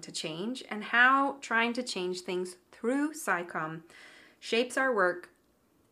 to change, and how trying to change things through SciComm shapes our work